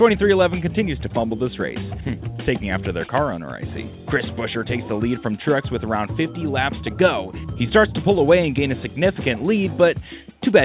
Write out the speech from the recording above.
23XI continues to fumble this race, taking after their car owner, I see. Chris Buescher takes the lead from Truex with around 50 laps to go. He starts to pull away and gain a significant lead, but too bad